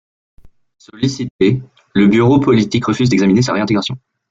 Sollicité, le Bureau politique refuse d'examiner sa réintégration.